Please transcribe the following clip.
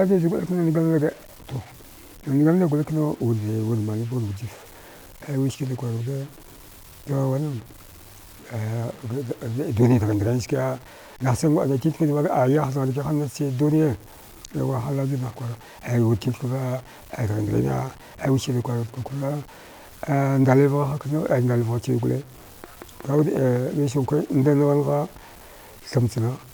ada zkɗil kana ngil naga to na ngil nag goli knau wud manava wud wujiva aya wiskada kwar wuda to wanan aya duniya dghin dghin ske nahcha nguna titkwe zane a yahdaghar kiha a nach duniya e wahala zudnah kwara aya wudtitkwva aya dghin dghina aya wiskada kwarwud kwakwara a ndalivgha hakanna ndalvgha chwi gole kawud 2isan nkwa nda nghangha thamchna